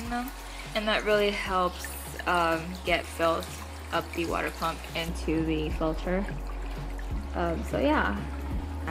them. And that really helps um, get filth up the water pump into the filter. Um, so yeah,